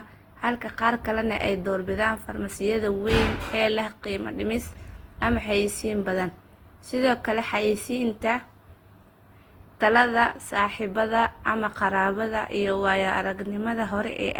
halka qaar kalena ay door bidaan farmasiyada weyn ee leh qiime dhimis ama xayeysiin badan. Sidoo kale, xayaysiinta, talada saaxiibada ama qaraabada, iyo waayo aragnimada hore ee